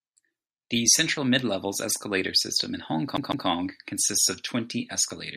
The Central-Midlevels escalator system in Hong Kong consists of twenty escalators.